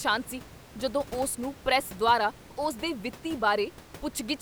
ਸੀ ਜਦੋਂ ਉਸ ਨੂੰ ਪ੍ਰੈਸ ਦੁਆਰਾ ਉਸ ਦੇ ਵਿੱਤੀ ਬਾਰੇ ਪੁੱਛਗਿੱਛ